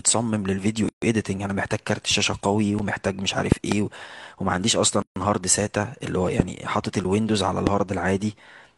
متصمم للفيديو ايديتنج انا محتاج كارت شاشه قوي ومحتاج مش عارف ايه و... وما عنديش اصلا هارد ساتا اللي هو يعني حاطط الويندوز على الهارد العادي